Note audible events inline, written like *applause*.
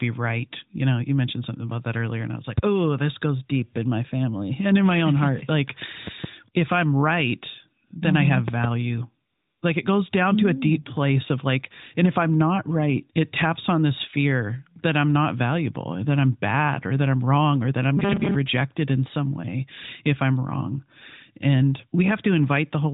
be right. You know, you mentioned something about that earlier, and I was like, oh, this goes deep in my family and in my own heart. *laughs* like, if I'm right, then mm-hmm. I have value like it goes down mm-hmm. to a mm-hmm. deep place of like and if i'm not right it taps on this fear that i'm not valuable or that i'm bad or that i'm wrong or that i'm going to be rejected in some way if i'm wrong and we have to invite the holy